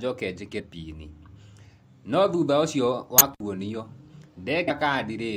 njoke njĩkĩre pin. No thutha ũcĩo wa kũonio, ndekĩra kandi